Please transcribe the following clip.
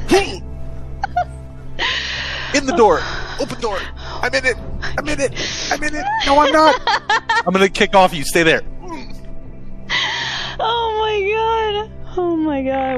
In the door. Open door. I'm in it. I'm in it. I'm in it. No, I'm not. I'm gonna kick off you. Stay there. Oh my god. Oh my god.